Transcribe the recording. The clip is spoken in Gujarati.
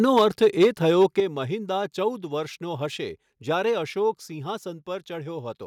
તેનો અર્થ એ થયો કે મહિન્દા ચૌદ વર્ષનો હશે જ્યારે અશોક સિંહાસન પર ચઢ્યો હતો.